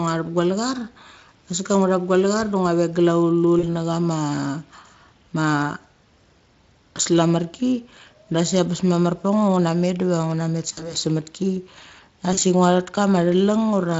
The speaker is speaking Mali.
ngo thep gua lech a sik ka ngu thep guia lechar de ngo ve glaulul nechama ma selamarki, de sik abes mamar pecha ngo changu na met diva ngua na met sa se mitki. Asik ngo thet kama theleng ura